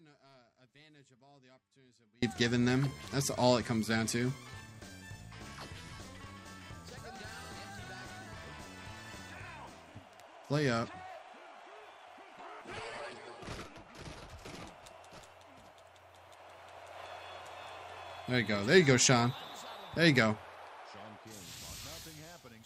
we've given them. That's all it comes down to. layup. There you go. There you go, Sean. There you go.